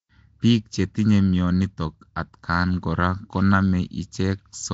Piik chetinye mionitok atkaan kora konamee icheek